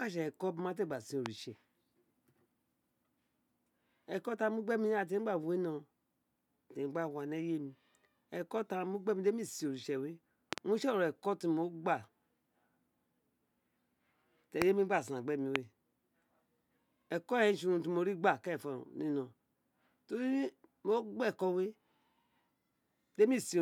tsí e̱kó bí mã ti éè sén oritse eko ti ja mu mu bemi bems we hir iva tr mo gbe aba wino temp. gbs qye var elko tra hu de milè sen oritse we owna ré tsí oronron élko ti mo gba treye mr gba singh our we eko, eko, othsan õwen re tsí urun tí mot vi gba ins sen oritse di fori wo gba eko we diemi. di emi me